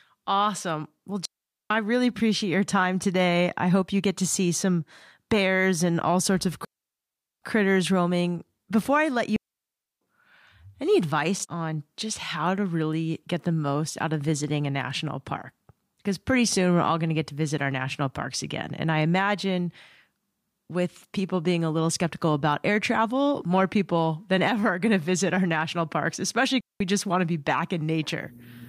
Awesome. Well, I really appreciate your time today. I hope you get to see some bears and all sorts of critters roaming. Before I let you any advice on just how to really get the most out of visiting a national park? because pretty soon we're all going to get to visit our national parks again. And I imagine with people being a little skeptical about air travel, more people than ever are going to visit our national parks, especially we just want to be back in nature.